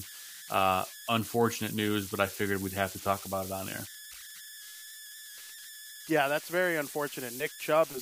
Uh, unfortunate news, but I figured we'd have to talk about it on air. Yeah, that's very unfortunate. Nick Chubb is